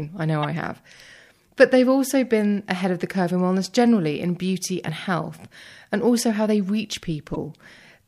I know I have. But they've also been ahead of the curve in wellness generally, in beauty and health, and also how they reach people.